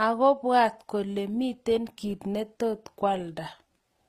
Ako bwat kole miten kit netot kwalda.